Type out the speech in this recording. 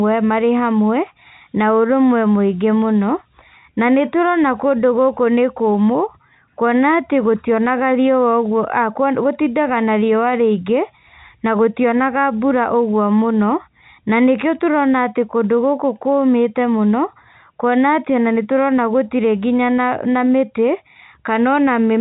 marĩ hamwe, na ũrũmwe mũingĩ mũno, na nitũrona kũndũ gũkũ nĩ kũmũ, kuona atĩ gũtionaga riua ũguo a gũtindaga nariua rĩi ngĩ, na gũtionaga mbura ũguo mũno, na nĩkĩo tũrona atĩ kũndũ gũkũ kũmĩte mũno, kuona atĩ ona nĩtũrona gũtiri nginya na na mĩtĩ, kana ona